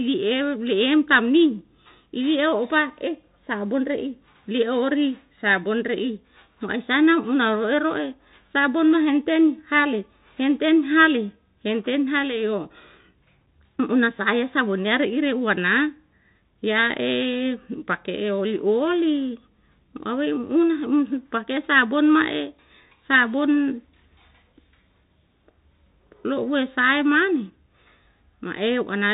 li eu li eu tam ni ili eu opa e sabon re'i li ori sabon re'i mo ae sana una ro'e ro'e sabon ma henten hale henten hale henten hale yo mu una sae sa wonia re ire uwa na ya e pake'e oli oli mo awe mo una e pake sabon ma'e sabon loue sa mane ma'e wanale